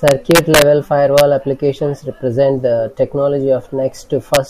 Circuit-level firewall applications represent the technology of next to first